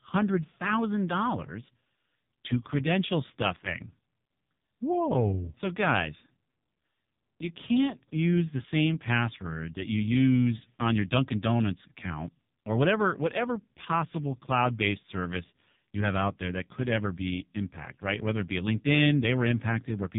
$300,000 to credential stuffing. Whoa. So, guys, you can't use the same password that you use on your Dunkin' Donuts account or whatever whatever possible cloud-based service you have out there that could ever be impacted, right? Whether it be a LinkedIn, they were impacted where